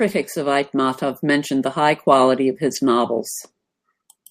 critics of Aitmatov mentioned the high quality of his novels.